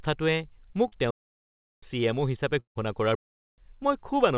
সংস্থাটোৱে মোক চি.এম.অ. হিচাপে ঘোষণা কৰাৰ পিছত মই খুব